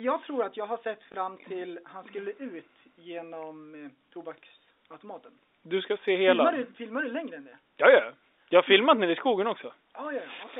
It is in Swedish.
Jag tror att jag har sett fram till han skulle ut genom eh, tobaksautomaten. Du ska se hela. Filmar du, filmar du längre än det? Ja, ja. Jag har filmat nere i skogen också. Ah, ja, ja, okay,